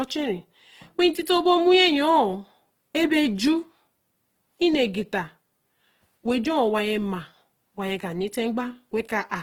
ochen re wei ntito bo mo yoo, ebe ju ebe ju enēe geta wen ju wen owa na owa ka nita egba